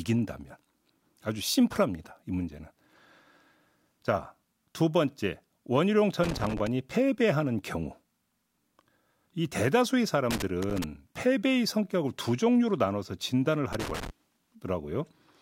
이긴다면 아주 심플합니다. 이 문제는. 자, 두 번째. 원희룡 전 장관이 패배하는 경우. 이 대다수의 사람들은 패배의 성격을 두 종류로 나눠서 진단을 하려고 하더라고요.